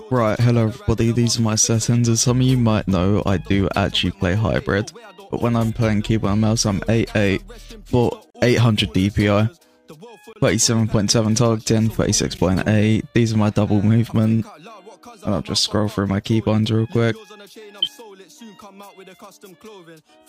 Right, hello everybody, these are my settings. As some of you might know, I do actually play hybrid, but when I'm playing keyboard and mouse, I'm 88 for 800 DPI, 37.7 targeting, 36.8. These are my double movement, and I'll just scroll through my keybinds real quick soon come out with a custom clothing.